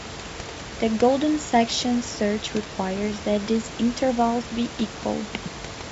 The golden-section search requires that these intervals be equal.